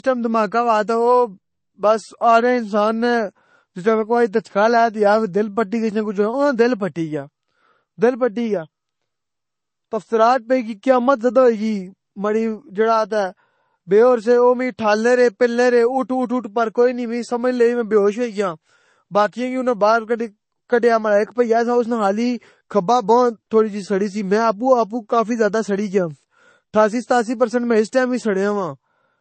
ٹائم دھماکہ اوتھے ہویا تے بس ارآیں انسان نے جس ٹائم کوئی دھچکا لئے تے یا پھر دل پٹھی کچھ نا، اننا نا دل پٹھی گیا۔ دل پٹھی گیا تعسارت جیڑی قیامت زدہ ہوئی گئی ماڑا جیڑا تے بے ہور سے او وی ٹھوالنے رہے، کے اٹھ اٹھ اٹھ پر کوئی نی وی سمجھ لگی میں بے ہوش ہوئی گیاں باقی کیاں وی اننا نے باہر کڈیا تے ماڑا ایک پئئیا سا اس نا خالی کھبنا باں تھوڑی جیی سڑی سی، میں آخیا ابو ابو میں کافی زیادہ سڑی گیاں، ستاسی اٹھاسی پرسنٹ میں اس ٹائم وی سڑا واں۔